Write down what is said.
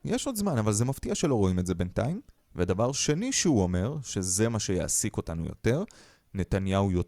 יש עוד זמן, אבל זה מפתיע שלא רואים את זה בינתיים. ודבר שני שהוא אומר, שזה מה שיעסיק אותנו יותר, נתניהו יותר